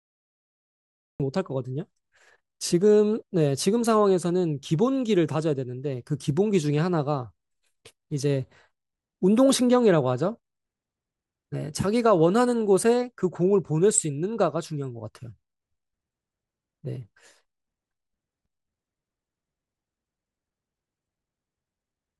못할 거거든요. 지금, 네, 지금 상황에서는 기본기를 다져야 되는데 그 기본기 중에 하나가 이제 운동신경이라고 하죠. 네, 자기가 원하는 곳에 그 공을 보낼 수 있는가가 중요한 것 같아요. 네.